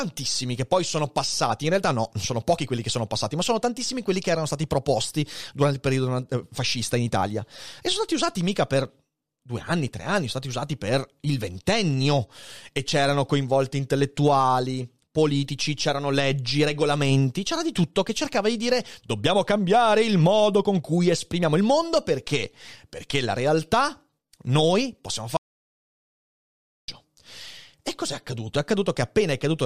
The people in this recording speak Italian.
tantissimi che poi sono passati, in realtà no, sono pochi quelli che sono passati, ma sono tantissimi quelli che erano stati proposti durante il periodo eh, fascista in Italia. E sono stati usati mica per due anni, tre anni, sono stati usati per il ventennio e c'erano coinvolti intellettuali, politici, c'erano leggi, regolamenti, c'era di tutto che cercava di dire dobbiamo cambiare il modo con cui esprimiamo il mondo perché? Perché la realtà noi possiamo farla E cos'è accaduto? È accaduto che appena è caduto